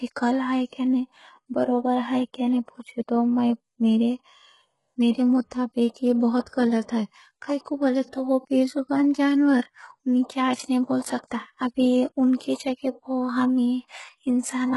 ٹھیک ہے کیا نئیں؟ برابر ہے کیا نئیں؟ پوچھے تو میرے مطابق یہ بہوت غلط ہے۔ کائیں کوں بولے تو وہ بے زبان جانور، انھیں کیا آج نئیں بول سکتا۔ اب ان کے جگہ ہم انساناں